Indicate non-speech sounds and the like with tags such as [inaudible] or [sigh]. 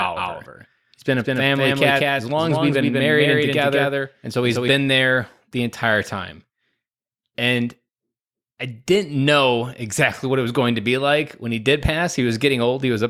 Oliver. He's been a family cat as long as we've been married and together. And so he's been there the entire time. And I didn't know [laughs] exactly what it was going to be like when he did pass. He was getting old. He was up